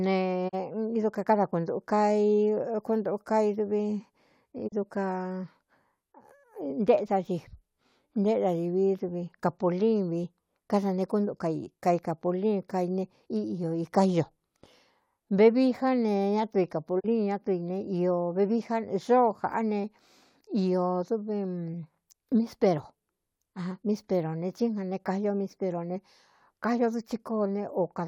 ne idu ka káda kuntuꞌu ka i kúnduu ka idvi id ka ntéda ci ntéꞌda divi dvi kapulin vi káda ne kúntu ka ikai kapulin kaine í iō iká íño vevi já ne ñá tɨvi kapuliun ñátɨvi ne iō vevií já xóó jāꞌá ne iō dvi míspero míisperone tsíja ne kai o misperó ne kaño dɨtsi kóó ne o kadā